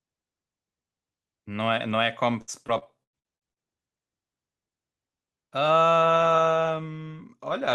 Não é, não é como se pró- Ahm, olha,